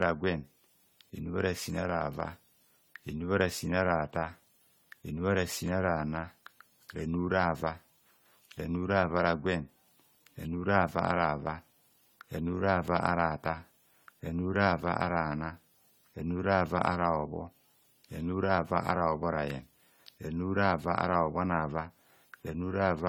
sin ara ana, renu rava, ranu raua ara gwen, ranu rava ara ava, renu rava ara atar, ranu rava ara ana, renurava ara hobho ranu rava ara hobhora yen ranurava ara obhonava, ranhrava